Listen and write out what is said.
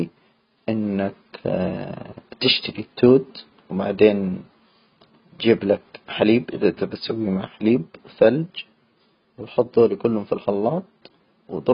إنك تشتري التوت وبعدين، تجيب لك حليب، إذا أنت بتسوي معه حليب وثلج وحط ذولي كلهم في الخلاط واضربهم